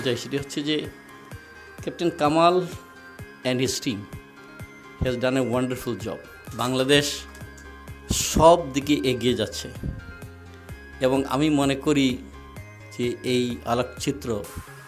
চাই সেটি হচ্ছে যে captain Kamal and his team has done a wonderful job Bangladesh সব দিকে এগিয়ে যাচ্ছে এবং আমি মনে করি যে এই আলোকচিত্র